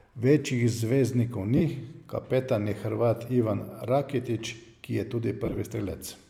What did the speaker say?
Večjih zvezdnikov ni, kapetan je Hrvat Ivan Rakitić, ki je tudi prvi strelec.